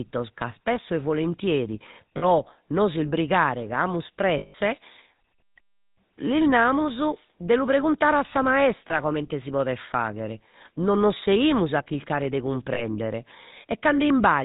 ca ispesso e volenteri pro nos isbrigare ca amus presse, lis namus de lu preguntare a sa maestra, comente si podet fagher, no non seimus a chircare de cumprender e cand'isbaglian